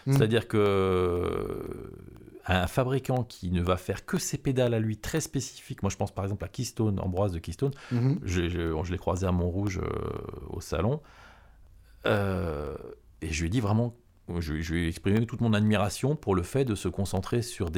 Hmm. C'est-à-dire que un fabricant qui ne va faire que ses pédales à lui très spécifiques, moi je pense par exemple à Keystone, Ambroise de Keystone, hmm. je, l'ai croisé à Montrouge au salon, et je lui ai dit vraiment, je, je lui ai exprimé toute mon admiration pour le fait de se concentrer sur